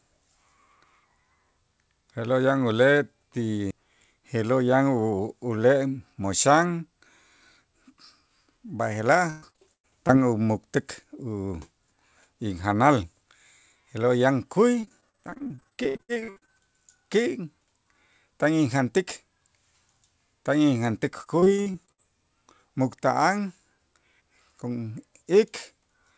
je'lo' yan ule' ti, je'lo' yan u- ule' moxan b'aje'laj tan umuktik u injanal je'lo' yan käy tan ki'ki' ki' tan injantik tan injantik käy mukta'an con ik